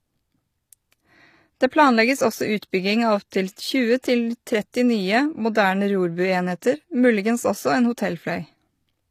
Det planlegges også utbygging av opptil 20 til 30 nye, moderne rorbuenheter, muligens også en hotellfløy.